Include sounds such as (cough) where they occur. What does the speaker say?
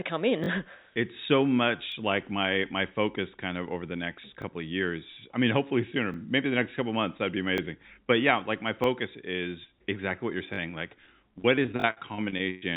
come in. (laughs) it's so much like my my focus kind of over the next couple of years. I mean, hopefully sooner, maybe the next couple months. That'd be amazing. But yeah, like my focus is exactly what you're saying. Like, what is that combination